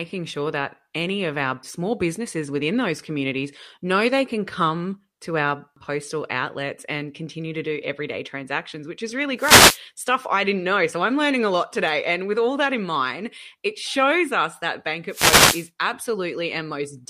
making sure that any of our small businesses within those communities know they can come to our postal outlets and continue to do everyday transactions, which is really great. Stuff I didn't know. So I'm learning a lot today. And with all that in mind, it shows us that Bank at Post is absolutely and most